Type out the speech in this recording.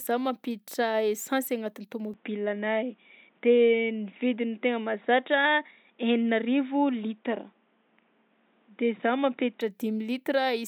zaho mampiditra essence agnatin'ny tômôbilanahy. De ny vidiny tegna mahazatra enina arivo litre. De zaho mampiditra dimy litre